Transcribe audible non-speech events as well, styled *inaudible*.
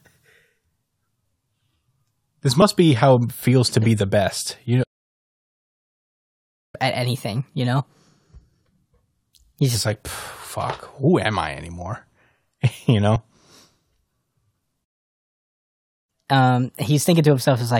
This must be how it feels to be the best, you know, at anything, you know. He's just like, "Fuck, who am I anymore?" *laughs* you know um, he's thinking to himself, "Is like,